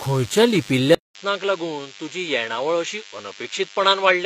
खंयच्या लिपील्ल्या रत्नांक लागून तुजी येणावळ अशी अनपेक्षीतपणान वाडल्या?